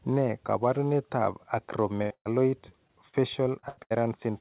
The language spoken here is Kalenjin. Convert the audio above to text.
Ne kaabarunetap Acromegaloid facial appearance